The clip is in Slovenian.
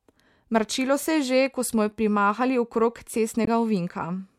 Mračilo se je že, ko smo jo primahali okrog cestnega ovinka.